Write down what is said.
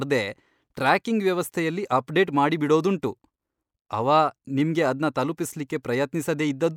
ಪಡ್ದೇ tracking ವ್ಯವಸ್ಥೆಯಲ್ಲಿ update ಮಾಡಿಬಿಡೋದುಂಟು. ಅವ ನಿಮ್ಗೆ ಅದ್ನ ತಲುಪಿಸ್ಲಿಕ್ಕೆ ಪ್ರಯತ್ನಿಸದೇ ಇದ್ದದ್ದು